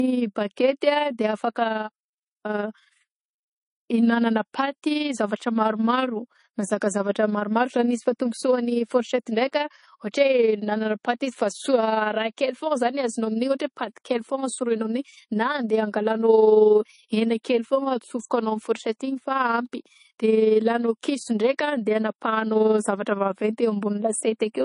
bagety de afaka ihignanana paty zavatra maromaro, mazaka zavatra maromaro zany izy fa tombotsoa ny foagnarsety ndraika ôhatra hoe ignanana paty izy fa soa raha kely foagna zany azonao amin'io ohatra hoe paty kely foagna sorehana amin'iny na andeha angalanao hena kely foagna asofokanao amin'igny foagnarsety igny fa ampy de ilanao kiso ndraika andeha anapahanao zavatra vaventy eo ambony lasiety akeo